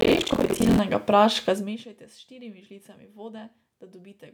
Vrečko pecilnega praška zmešajte s štirimi žlicami vode, da dobite